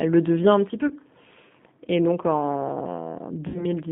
elle le devient un petit peu. Et donc en 2019,